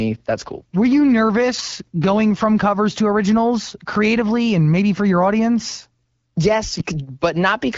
me. That's cool. Were you nervous going from covers to originals creatively, and maybe for your audience? Yes, but not